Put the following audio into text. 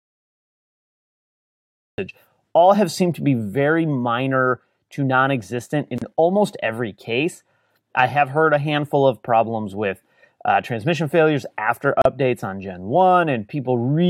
usage. All have seemed to be very minor to non existent in almost every case. I have heard a handful of problems with uh, transmission failures after updates on Gen 1, and people really